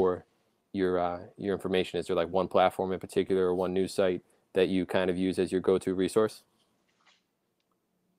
for your uh, your information? Is there like one platform in particular or one news site that you kind of use as your go to resource?